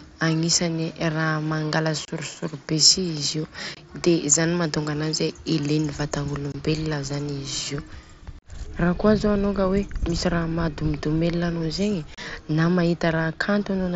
agnisany ra mangala sorisory be si izy io, de zany mantonga ananjy hoe ileny ny vatagn'olombelona zany izy Io. Rakoa zô anô ka hoe misy ra madomedomeligna anô zegny de na mahita ra kanto anô